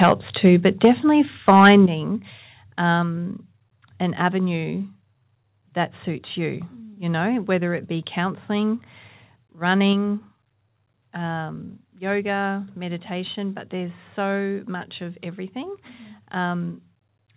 helps too but definitely finding um, an avenue that suits you mm. you know whether it be counseling running um, yoga meditation but there's so much of everything mm. um,